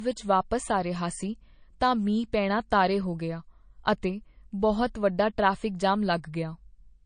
ਵਿੱਚ ਵਾਪਸ ਆ ਰਿਹਾ ਸੀ ਤਾਂ ਮੀਂਹ ਪੇਣਾ ਤਾਰੇ ਹੋ ਗਿਆ, ਅਤੇ ਬਹੁਤ ਵੱਡਾ ਟ੍ਰੈਫਿਕ ਜਾਮ ਲੱਗ ਗਿਆ।